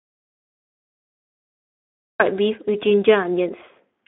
Fry Beef with Ginger Onions